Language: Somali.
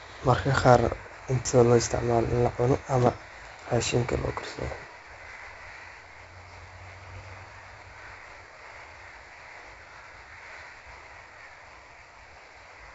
mararka qaar loisticmalo cuntada lugudaro ama inii rashinka lugukarsado.